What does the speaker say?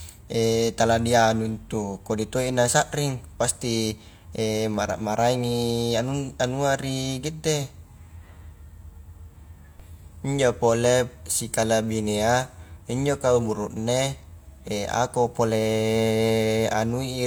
tala di anu intu kodi toi nasakring pasti mara-maraingi anu-anua ri gitte, injo pole sikalabinea injo kau burune ako pole anui